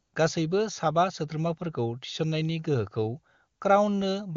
गासैबो साबा सोद्रोमफोरखौ थिसननायनि गोहोखौ क्राउननो